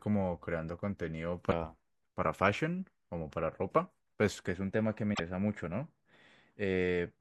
como creando contenido para, para fashion, como para ropa, pues que es un tema que me interesa mucho, ¿no? Eh,